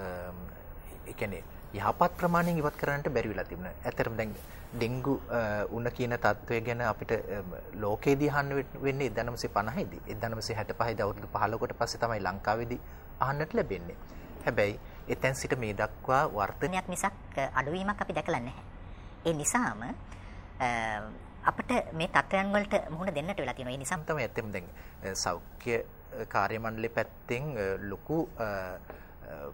එකනේ යහපත් ප්‍රමාණයෙන් ඉවත් කරන්නට බැරි වෙලා තිබුණා. ඇතරම දැන් ඩෙංගු උණ කියන තත්ත්වය ගැන අපිට ලෝකයේදී අහන්න වෙන්නේ 1950 දී. 1965 දී අවුරුදු 15කට පස්සේ තමයි ලංකාවේදී අහන්නට ලැබෙන්නේ. හැබැයි එතැන් සිට මේ දක්වා වර්ධනයක් මිසක් අඩුවීමක් අපි දැකලා නැහැ. ඒ නිසාම අපට මේ තත්ත්වයන් වලට මුහුණ දෙන්නට වෙලා තියෙනවා. ඒ නිසාම තමයි ඇත්තම දැන් සෞඛ්‍ය කාර්ය මණ්ඩලය පැත්තෙන් ලොකු